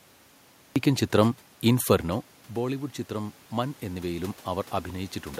American ചിത്രം Inferno, Bollywood ചിത്രം മൻ എന്നിവയിലും അവർ അഭിനയിച്ചിട്ടുണ്ട്.